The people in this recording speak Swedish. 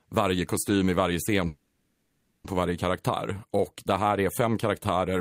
varje kostym i varje scen på varje karaktär. Och det här är fem karaktärer